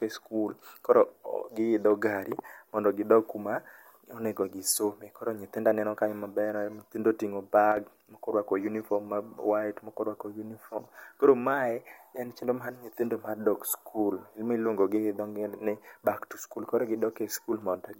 e sikul. Koro giidho gari mondo gidog kuma onengo gisome. Koro nyithindo aneno kanyo maber, aneno nyithindo oting'o bag, moko oruako uniform ma white , moko orwako uniform, koro mae ,en chienro mar nyithindo mar dok sikul e momiyo iluongogi gi dho ngere ni back to school. Koro gidok e sikul mondo